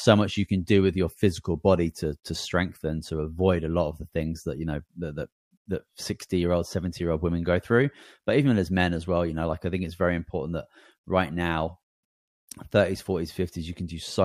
so much you can do with your physical body to to strengthen to avoid a lot of the things that you know that, that that 60 year old 70 year old women go through but even as men as well you know like i think it's very important that right now 30s 40s 50s you can do so